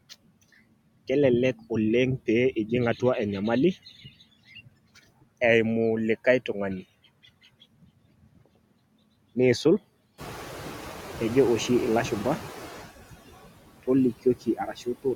Kelelek oleng pee ijing' atuaa enyamali, eimu likae tung'ani. Neisul, ejo ooshi ilashumba, tolikioki araki